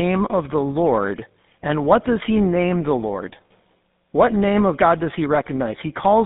name of the Lord. And what does he name the Lord? What name of God does he recognize? He calls